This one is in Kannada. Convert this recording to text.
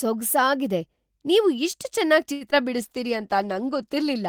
ಸೊಗ್ಸಾಗಿದೆ! ನೀವು ಇಷ್ಟ್ ಚೆನ್ನಾಗ್ ಚಿತ್ರ ಬಿಡಿಸ್ತೀರಿ ಅಂತ ನಂಗೊತ್ತಿರ್ಲಿಲ್ಲ!